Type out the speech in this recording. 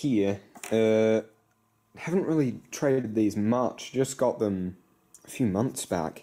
here uh, haven't really traded these much, just got them a few months back.